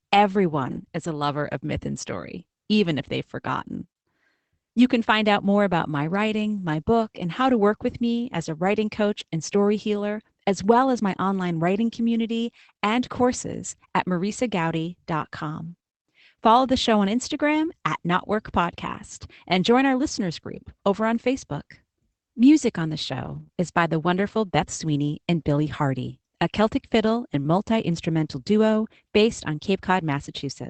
everyone is a lover of myth and story, even if they've forgotten. You can find out more about my writing, my book, and how to work with me as a writing coach and story healer, as well as my online writing community and courses at marisagoudy.com. Follow the show on Instagram at knotworkpodcast and join our listeners group over on Facebook. Music on the show is by the wonderful Beth Sweeney and Billy Hardy a Celtic fiddle and multi instrumental duo based on Cape Cod, Massachusetts.